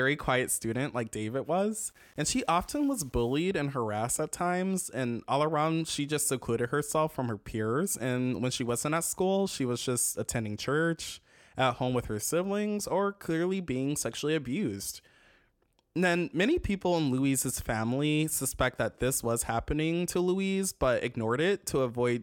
quiet student, like David was, and she often was bullied and harassed at times. And all around, she just secluded herself from her peers. And when she wasn't at school, she was just attending church, at home with her siblings, or clearly being sexually abused. And then many people in Louise's family suspect that this was happening to Louise, but ignored it to avoid